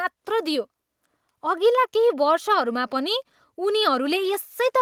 मात्र दियो। अघिल्ला केही वर्षहरूमा पनि उनीहरूले यसै